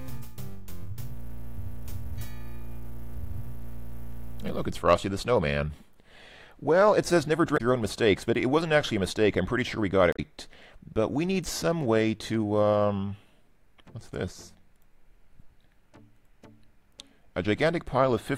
Hey, look, it's Frosty the Snowman. Well, it says never drink your own mistakes, but it wasn't actually a mistake. I'm pretty sure we got it right. But we need some way to, um, what's this? A gigantic pile of